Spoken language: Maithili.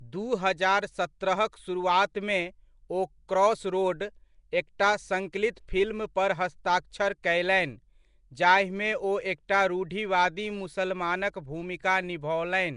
दू हजार सत्रह'क शुरूआतमे, ओ क्रॉसरोड, एकटा सङ्कलित फिल्म पर हस्ताक्षर कयलनि, जाहिमे ओ एकटा रूढ़िवादी मुसलमानक भूमिका निभओलनि।